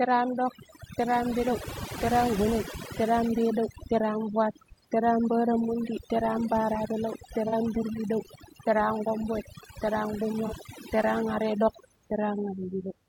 Tere an ɗok, tere an peleu, tere angbonong, tere an peɗau, tere anfwat, tere an pattiranmundi, tere anpattirapeleu, tera, an pirpiɗau, tere an ƙonvoi tera gbummo terar are ɗoƙ teran are peleu.